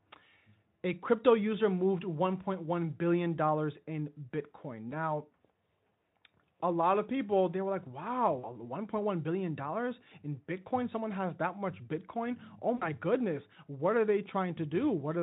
A crypto user moved $1.1 billion in Bitcoin. Now, a lot of people they were like wow 1.1 billion dollars in bitcoin someone has that much bitcoin oh goodness what are they trying to do what are